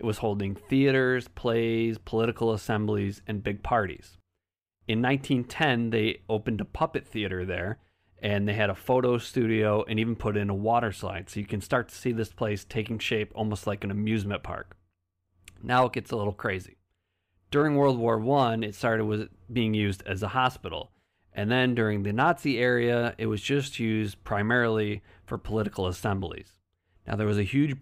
It was holding theaters, plays, political assemblies, and big parties. In 1910, they opened a puppet theater there, and they had a photo studio and even put in a water slide. So you can start to see this place taking shape almost like an amusement park. Now it gets a little crazy. During World War I, it started with being used as a hospital. And then during the Nazi era, it was just used primarily for political assemblies. Now, there was a huge